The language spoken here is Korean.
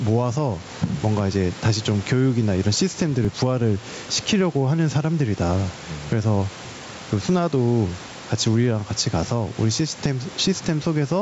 모아서 음. 뭔가 이제 다시 좀 교육이나 이런 시스템들을 부활을 시키려고 하는 사람들이다. 음. 그래서 그 순아도 같이 우리랑 같이 가서 우리 시스템 시스템 속에서